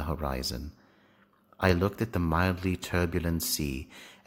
horizon. I looked at the mildly turbulent sea,